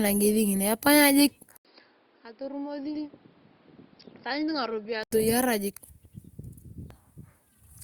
ngesi epanya jiik atorumosi atanyutu ngaropiyae atayara jik